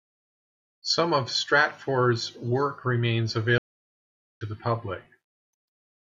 Some of Stratfor's work remains available to the public.